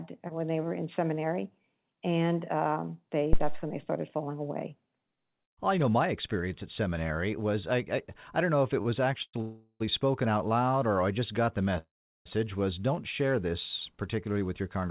when they were in seminary. And um, they, that's when they started falling away. Well, I know my experience at seminary was I, I, I don't know if it was actually spoken out loud or I just got the message was don't share this particularly with your